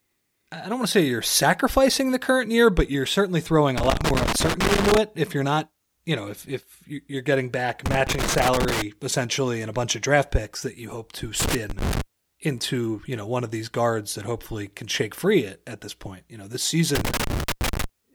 I don't want to say you're sacrificing the current year, but you're certainly throwing a lot more uncertainty into it if you're not you know, if, if you're getting back matching salary essentially and a bunch of draft picks that you hope to spin into, you know, one of these guards that hopefully can shake free at, at this point. You know, this season